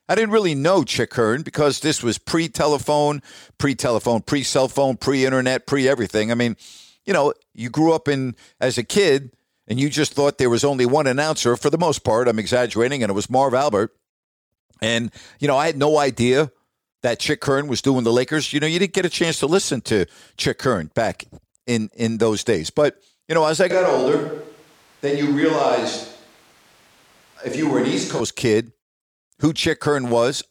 I didn't really know Chick Hearn because this was pre telephone, pre telephone, pre cell phone, pre internet, pre everything. I mean, you know, you grew up in as a kid and you just thought there was only one announcer for the most part. I'm exaggerating, and it was Marv Albert. And, you know, I had no idea that Chick Hearn was doing the Lakers. You know, you didn't get a chance to listen to Chick Hearn back in in those days. But, you know, as I got older, then you realized if you were an East Coast kid, who Chick Hearn was.